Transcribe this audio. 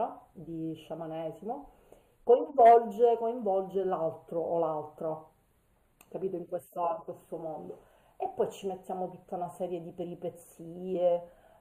di sciamanesimo, coinvolge, coinvolge l'altro o l'altra. capito? In questo, in questo mondo. E poi ci mettiamo tutta una serie di peripezie,